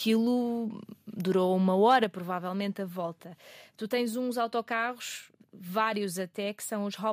aquilo, durou uma hora provavelmente a volta. Tu tens uns autocarros vários até, que são os